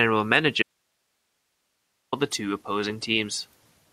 "general managers" the two opposing teams.